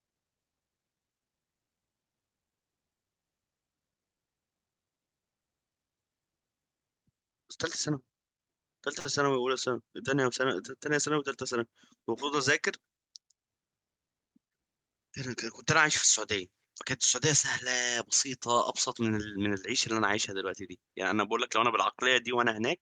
ثالثة ثانوي ثالثة ثانوي أولى ثانوي ثانية ثانوي ثانية ثانوي ثالثة ثانوي المفروض أذاكر كان- كان- كنت انا عايش في السعوديه فكانت السعوديه سهله بسيطه ابسط من ال- من العيشه اللي انا عايشها دلوقتي دي يعني انا بقول لك لو انا بالعقليه دي وانا هناك